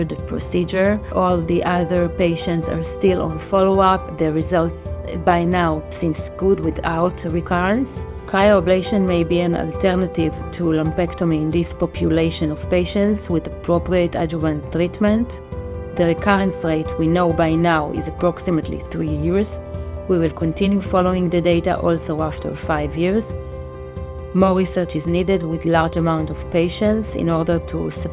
the procedure. All the other patients are still on follow up. The results eh, by now seems good without recurrence. Cryoablation may be an alternative to lumpectomy in this population of patients with appropriate adjuvant treatment. The recurrence rate we know by now is approximately three years. We will continue following the data also after five years. More research is needed with large amount of patients in order to